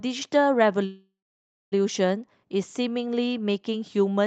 digital revolution is seemingly making humans